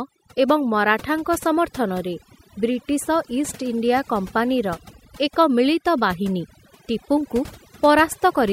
ଏବଂ ମରାଠାଙ୍କ ସମର୍ଥନରେ ବ୍ରିଟିଶ ଇଷ୍ଟଇଣ୍ଡିଆ କମ୍ପାନୀର ଏକ ମିଳିତ ବାହିନୀ ଟିପୁଙ୍କୁ ପରାସ୍ତ